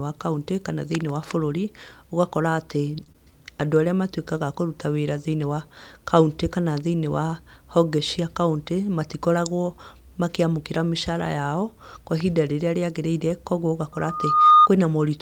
wa kauntĩ, kana thĩinĩ wa bũrũri, ũgakora atĩ andũ arĩa matuĩkaga a kũruta wĩra thĩinĩ wa kauntĩ kana thĩinĩ wa honge cia kauntĩ, matikoragwo makĩamũkĩra mĩcara yao kwa ihinda rĩrĩa rĩagĩrĩre, koguo ũgakora atĩ kwĩna maũritũ